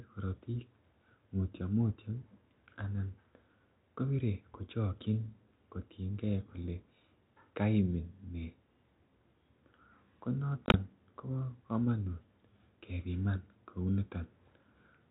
mutyo mutyo anan kobire kochokyin kotienge kole kaimin ne ko noton kobo kamanut kebiman kou niton